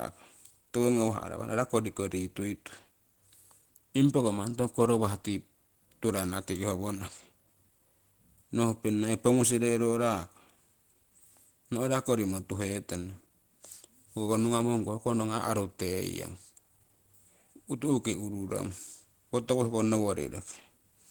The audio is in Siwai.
tiwo ngawah arapah no'ra korikorituituhe. Ipako mannitoku korowahturana tikii howonokii nohupinna. pongusererorako nohra korimotuhetana hoko nugamongko hokonung aruteiyoung kutuhuki ururong toku hoko noworirokii